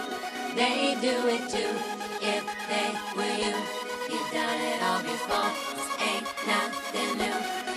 they do it too. If they were you, you've done it all before. This ain't nothing.